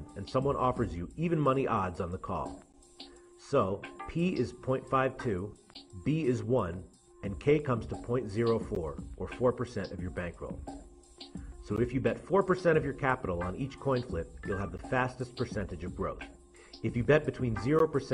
and someone offers you even money odds on the call. So, P is 0.52, B is 1, and K comes to 0.04 or 4% of your bankroll. So if you bet 4% of your capital on each coin flip, you'll have the fastest percentage of growth. If you bet between 0%